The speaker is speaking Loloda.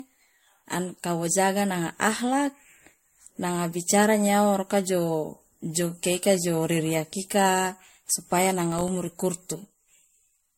kawo jaga nanga akhlak nanga bicara nyawa maruka jo jo keika jo ririakika supaya nanga umur ikurutu.